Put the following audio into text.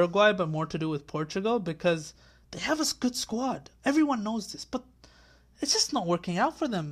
Uruguay but more to do with Portugal because they have a good squad. Everyone knows this, but it's just not working out for them.